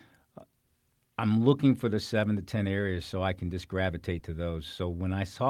Uh, I'm looking for the seven to 10 areas so I can just gravitate to those. So when I talk